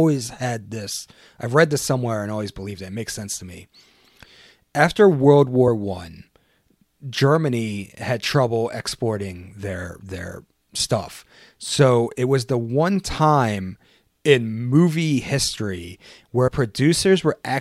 always had this i've read this somewhere and always believed it, it makes sense to me after World War One, Germany had trouble exporting their their stuff. So it was the one time in movie history where producers were